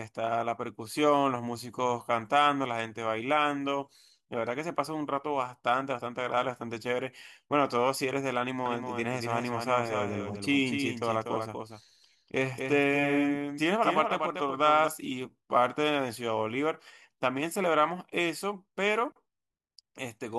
Está la percusión, los músicos cantando, la gente bailando. De verdad que se pasa un rato bastante, bastante agradable, bastante chévere. Bueno, todo si eres del ánimo, tienes esos ánimos, ¿sabes? De- Del bochinche y toda la cosa. Este, tienes para la parte de Puerto Ordaz y parte de Ciudad Bolívar. También celebramos eso, pero este, con